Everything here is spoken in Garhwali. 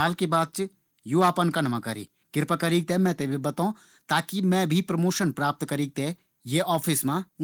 की बात च। यू आपन कनमा करी? कृपया करिक मैं थें भी बतावा। ताकी मैं भी परमोशन प्राप्त करीक थें ये ऑफिस मा